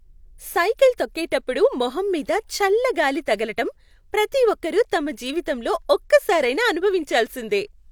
Cycle తొక్కేటప్పుడు మొహం మీద చల్ల గాలి తగిలటం, ప్రతి ఒక్కరూ తమ జీవితంలో ఒక్కసారైనా అనుభవించాల్సిందే.